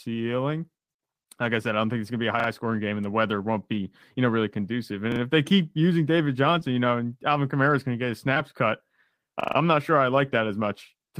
ceiling. Like I said, I don't think it's going to be a high scoring game, and the weather won't be, you know, really conducive. And if they keep using David Johnson, you know, and Alvin Kamara is going to get his snaps cut, I'm not sure I like that as much to